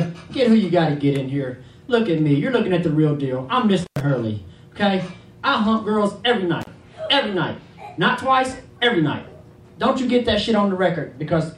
Get who you got to get in here. Look at me. You're looking at the real deal. I'm Mr. Hurley. Okay? I hunt girls every night. Every night. Not twice, every night. Don't you get that shit on the record because